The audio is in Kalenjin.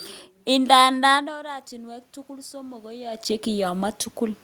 Idadan oratinwek tugul somok koyoche kiyomo tugul.